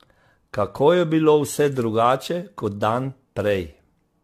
Kako je bilo vse drugače kot dan prej!